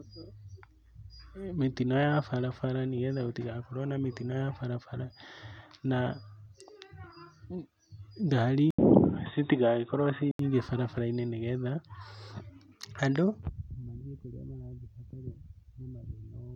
mĩtino ya barabara nĩgetha gũtigakorwo na mĩtino ya barabara, na ngari citigagĩkorwo ciĩ nyingĩ barabara-inĩ nĩ getha andũ mathiĩ kũrĩa marathi matarĩ na mathĩna o